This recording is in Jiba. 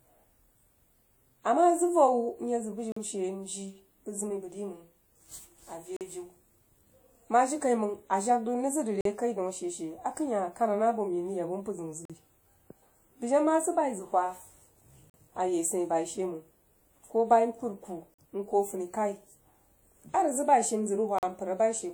amah zəg voh wuh nyag zəg bujiu she njii bəg zəmmi bəg ri mang ave aviu mah jirikai mang a jag rig mrig zəd rig re kai daun ashe she akəinhah a kanah nah abo men mrig yag buh npər ziun zəgəi bəg jen mah zəg bai zəg whah a yi asəin bai she mang koh bai npər kuuh nkuuh a funikhai a rig zəg bai she mzəg rig whah npər a bai she